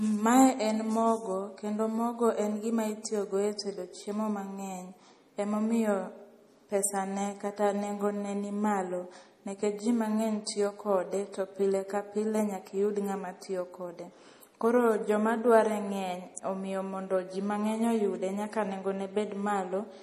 Mae en mogo kendo mogo en gi ma itiyogo e tedo chiemo mang'eny. Emomiyo pesa ne kata nengo ne ni malo nikech ji mang'eny tiyo kode to pile ka pile nyaka iyud ng'a matiyo kode. Koro jo madware ng'eny omiyo mondo ji mang'eny oyude nyaka nengo ne bet malo,